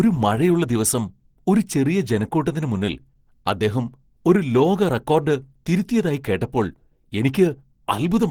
ഒരു മഴയുള്ള ദിവസം ഒരു ചെറിയ ജനക്കൂട്ടത്തിന് മുന്നിൽ അദ്ദേഹം ഒരു ലോക റെക്കോർഡ് തിരുത്തിയതായി കേട്ടപ്പോൾ എനിക്ക് അത്ഭുതമായി.